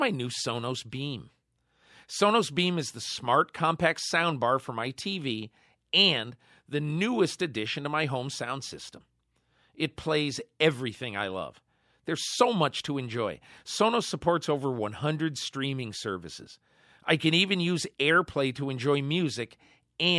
my new Sonos Beam. Sonos Beam is the smart, compact soundbar for my TV and the newest addition to my home sound system. It plays everything I love. There's so much to enjoy. Sonos supports over 100 streaming services. I can even use AirPlay to enjoy music and